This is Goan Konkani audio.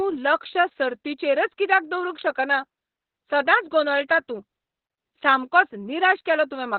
तूं लक्ष सर्तीचेरच कित्याक दवरूंक शकना? सदांच गोंदळटा तूं. सामकोच निराश केलो तुवें म्हाका.